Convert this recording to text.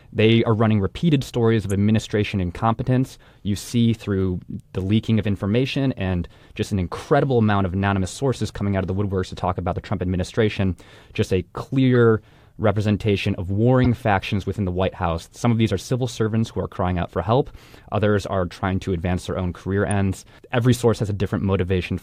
They are running repeated stories of administration incompetence. You see through the leaking of information and just an incredible amount of anonymous sources coming out of the woodworks to talk about the Trump administration, just a clear representation of warring factions within the White House. Some of these are civil servants who are crying out for help, others are trying to advance their own career ends. Every source has a different motivation